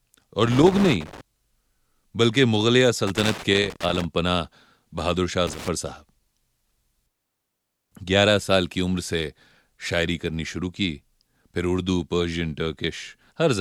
और लोग नहीं बल्कि मुगलिया सल्तनत के आलमपना बहादुर शाह जफर साहब ग्यारह साल की उम्र से शायरी करनी शुरू की फिर उर्दू पर्शियन टर्किश हर